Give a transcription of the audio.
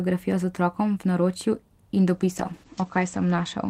fotografijo z otrokom v naročju in dopisal: 'O, kaj sem našel.